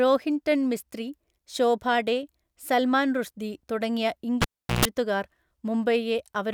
റോഹിൻടൺ മിസ്ത്രി, ശോഭാ ഡെ, സൽമാൻ റുഷ്‌ദി തുടങ്ങിയ ഇംഗ്ലീഷ് എഴുത്തുകാർ മുംബൈയെ